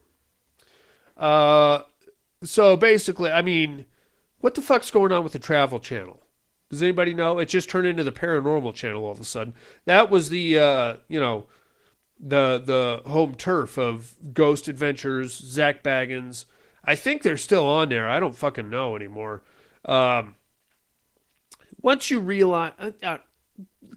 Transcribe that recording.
Uh, so basically, I mean what the fuck's going on with the Travel Channel? Does anybody know? It just turned into the Paranormal Channel all of a sudden. That was the uh, you know the the home turf of Ghost Adventures, Zak Bagans. I think they're still on there. I don't fucking know anymore. Um, once you realize, uh, uh,